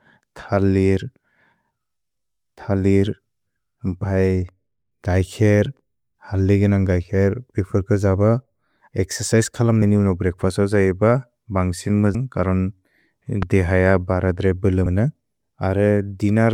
थलिर्, थलिर्, बए, दैखेर्, हलिगेनन्ग् दैखेर्। भेफोर् क जब एक्सेसैस् खलम् न इउ नौ ब्रेक्फस् औ जैब, बन्ग्सिन् म जन्ग्, करन् देहय बरद्रे बेलेम् मुन। अरे दिनर्कु